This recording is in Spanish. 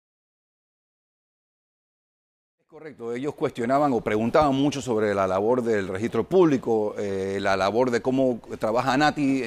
donde no se respeta ni si hay seguridad jurídica. Es correcto, ellos cuestionaban o preguntaban mucho sobre la labor del registro público, eh, la labor de cómo trabaja Nati